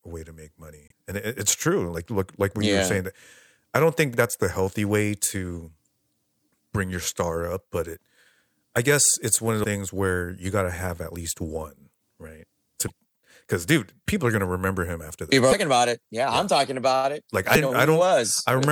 a way to make money. And it, it's true. Like look, like what yeah. were saying that I don't think that's the healthy way to bring your star up, but it I guess it's one of things where you got to have at least one, right? To because dude, people are gonna remember him after this. People talking about it. Yeah, yeah. I'm talking about it. Like I didn't, I don't was. I remember